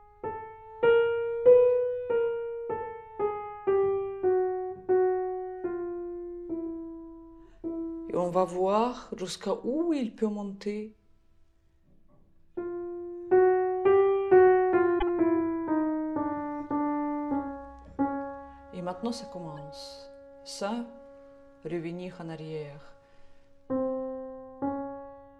va voir jusqu'à où il peut monter. Et maintenant, ça commence. Ça, revenir en arrière.